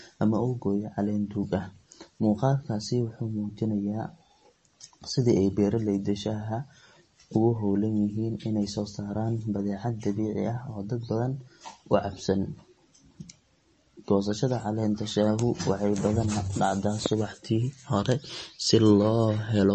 ama uu gooyo caleen duug ah. Muuqaalkaasi wuxuu muujinayaa sida ay beeraleyda shaahu ugu howlan yihiin inay soo saaraan badeecad dabiici ah oo dad badan u cabsan. Goosashada caleenta shaahu waxay badanaa dhacdaa subaxdii hore si loo helo